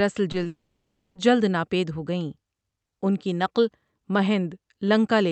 اصل جلدیں جلد ناپید ہوگئیں ان کی نقل مہند لنکا لے